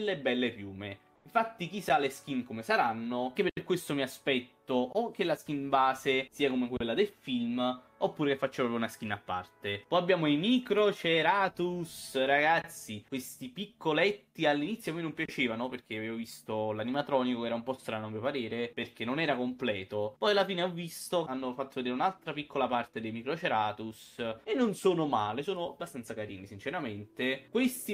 belle piume. Infatti chissà le skin come saranno, che per questo mi aspetto fatto o che la skin base sia come quella del film oppure faccio proprio una skin a parte. Poi abbiamo i Microceratus, ragazzi, questi piccoletti all'inizio a me non piacevano perché avevo visto l'animatronico era un po' strano a mio parere perché non era completo. Poi alla fine ho visto, hanno fatto vedere un'altra piccola parte dei Microceratus e non sono male, sono abbastanza carini sinceramente. Questi